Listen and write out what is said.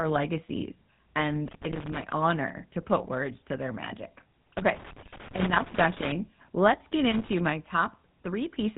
legacies and it is my honor to put words to their magic. Okay, enough gushing. Let's get into my top three pieces